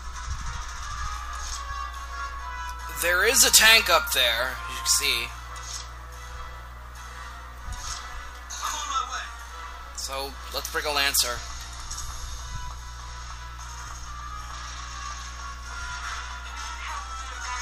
There is a tank up there, as you can see. So, let's bring a Lancer.